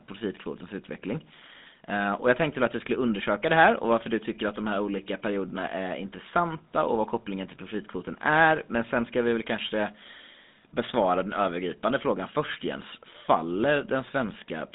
profitkvotens utveckling. Eh, och jag tänkte att du skulle undersöka det här och varför du tycker att de här olika perioderna är intressanta och vad kopplingen till profitkvoten är. Men sen ska vi väl kanske besvara den övergripande frågan först Jens. Faller den svenska